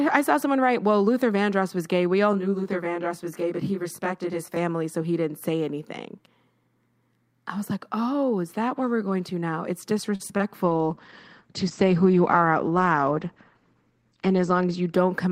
I, saw someone write, well, Luther Vandross was gay. We all knew Luther Vandross was gay, but he respected his family, so he didn't say anything. I was like, oh, is that where we're going to now? It's disrespectful to say who you are out loud. And as long as you don't come